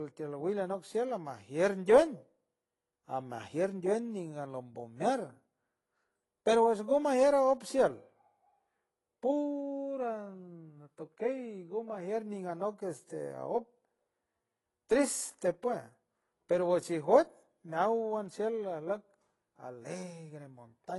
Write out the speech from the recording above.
tiel wil anok shiel amajier ndien amajier ndien ninga alombo miar pero wesh ngumajier op shiel puur aj an tokey gumajier ñi anok a op triste puej pero nguchij juet meawan shiel ajlock alegre montaña